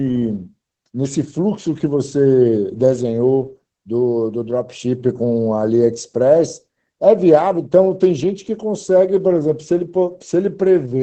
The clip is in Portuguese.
nesse fluxo que você desenhou do, do dropship com a AliExpress, é viável? Então, tem gente que consegue, por exemplo, se ele, pô- se ele prever